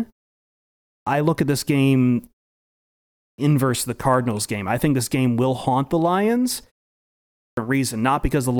I look at this game inverse of the Cardinals game. I think this game will haunt the Lions, different reason, not because the